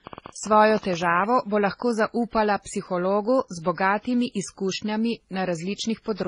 Svojo težavo bo lahko zaupala psihologu z bogatimi izkušnjami na različnih